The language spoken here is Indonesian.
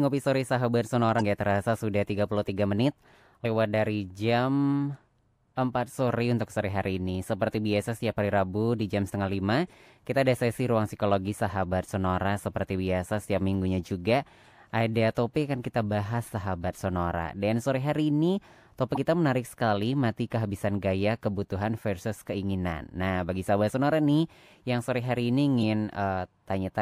Ngopi Sore Sahabat Sonora dan gak terasa sudah 33 menit Lewat dari jam 4 sore untuk sore hari ini Seperti biasa setiap hari Rabu di jam setengah 5 Kita ada sesi ruang psikologi Sahabat Sonora Seperti biasa setiap minggunya juga ada topik yang kita bahas sahabat Sonora Dan sore hari ini Topik kita menarik sekali, mati kehabisan gaya, kebutuhan versus keinginan. Nah, bagi sahabat sonora nih yang sore hari ini ingin tanya eh, tanya-tanya,